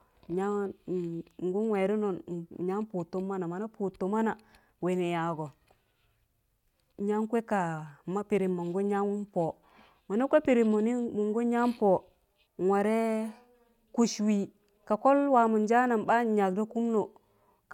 nyam, ngụm wẹẹ dụnọn nyam pụtụm mana mọna pụtụn mana wịịnị yaagọ nya gwai ka ma pịịdịm mọn gan yanpọ mọna gwai pịịdịm mọngụm yan pọ nwarẹ kụs wịị ka kọl wamọn njanam ɓaan nyak da kụmnụ